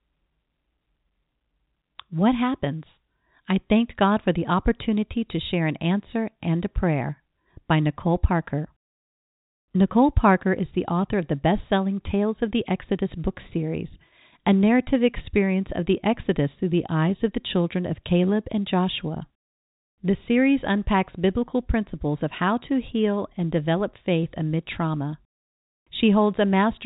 What happens? I thanked God for the opportunity to share an answer and a prayer by Nicole Parker. Nicole Parker is the author of the best selling Tales of the Exodus book series, a narrative experience of the Exodus through the eyes of the children of Caleb and Joshua. The series unpacks biblical principles of how to heal and develop faith amid trauma. She holds a master's